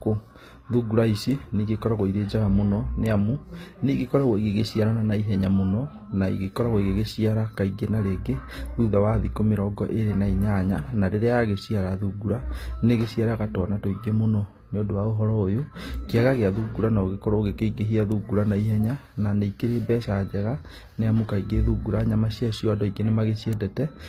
Thungura ici nĩigĩkoragwo irĩ njega mũno nĩamu nĩigĩkoragwo igĩgĩciarana na ihenya mũno na ĩgĩkoragwo igĩgĩciara kaingĩ na rĩngĩ thutha wa thikũ mĩrongo ĩrĩ na inyanya. Na rĩrĩa yagĩciara thungura nĩĩgĩciaraga twana tuingĩ mũno. Nĩ ũndũ wa ũhoro ũyũ, kĩaga gĩa thungura no gĩkorwo gĩkĩingĩhia thungura na ihenya. Na nĩ ĩkĩrĩ mbeca njega, nĩamu kaingĩ thungura nyama ciacio andũ aingĩ nĩmagĩciendete